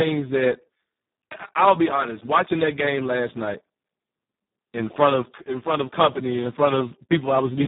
things that I'll be honest, watching that game last night in front of in front of company in front of people I was meeting